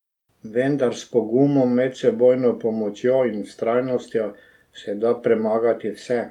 Vendar s pogumom, medsebojno pomočjo in vztrajnostjo, se da premagati vse.